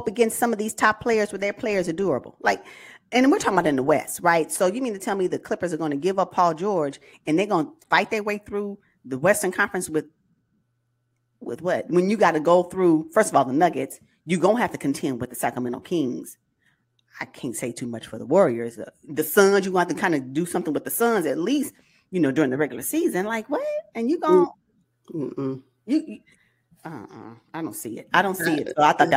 up against some of these top players where their players are durable. Like, and we're talking about in the West, right? So you mean to tell me the Clippers are going to give up Paul George and they're going to fight their way through the Western Conference with with what? When you got to go through first of all the Nuggets, you're going to have to contend with the Sacramento Kings. I can't say too much for the Warriors. The Suns, you want to kind of do something with the Suns at least, you know, during the regular season. Like what? And you going to mm. you uh-uh. I don't see it. I don't see it. So I thought that